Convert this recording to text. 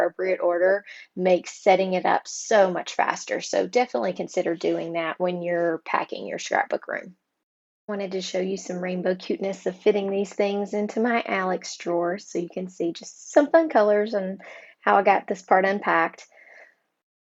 appropriate order makes setting it up so much faster. So definitely consider doing that when you're packing your scrapbook room wanted to show you some rainbow cuteness of fitting these things into my Alex drawer so you can see just some fun colors and how I got this part unpacked.